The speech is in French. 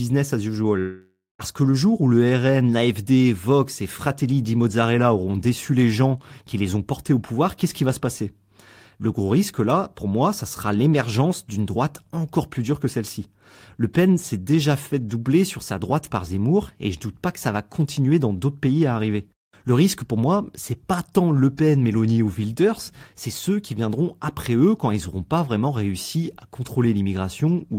business as usual. Parce que le jour où le RN, l'AFD, Vox et Fratelli di Mozzarella auront déçu les gens qui les ont portés au pouvoir, qu'est-ce qui va se passer Le gros risque là, pour moi, ça sera l'émergence d'une droite encore plus dure que celle-ci. Le Pen s'est déjà fait doubler sur sa droite par Zemmour et je doute pas que ça va continuer dans d'autres pays à arriver. Le risque pour moi, c'est pas tant Le Pen, Mélanie ou Wilders, c'est ceux qui viendront après eux quand ils n'auront pas vraiment réussi à contrôler l'immigration ou